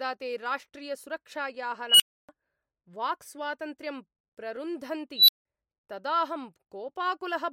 यदा ते राष्ट्रियसुरक्षायाः वाक्स्वातन्त्र्यं प्ररुन्धन्ति तदाहं कोपाकुलः